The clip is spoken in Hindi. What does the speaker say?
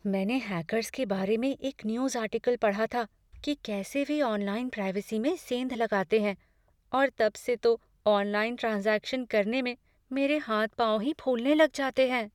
मैंने हैकर्स के बारे में एक न्यूज़ आर्टिकल पढ़ा था कि कैसे वे ऑनलाइन प्राइवेसी में सेंध लगाते हैं और तब से तो ऑनलाइन ट्रांज़ैक्शन करने में मेरे हाथ पाँव ही फूलने लग जाते हैं।